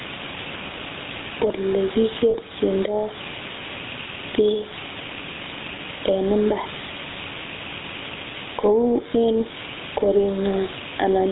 olekikerchindo beek en imbar kou en korenyon anan